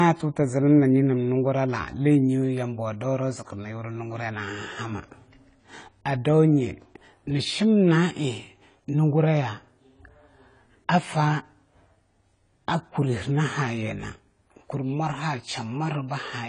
tota zlmlane nam nungurala le nye yambouwa a dauro zkr nyur nungurayana hana hama, a dawo nye nshim na'a eing nunguraya afa a kurihennahaye na. kurmuarha, shammwarhba haye